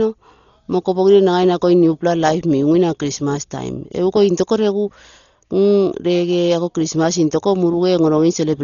nagaimo akogere newpla laip minguine ako chrismas taim, egu iko mokoregu rege ako chrismas intoko muruge on-onogogim